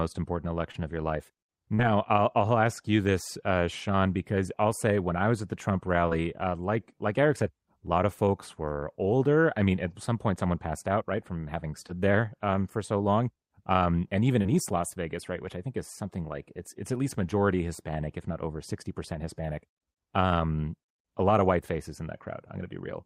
most important election of your life. Now, I'll, I'll ask you this, uh, Sean, because I'll say when I was at the Trump rally, uh, like like Eric said, a lot of folks were older. I mean, at some point, someone passed out, right, from having stood there um, for so long. Um, and even in East Las Vegas, right, which I think is something like it's it's at least majority Hispanic, if not over sixty percent Hispanic. Um, a lot of white faces in that crowd. I'm going to be real.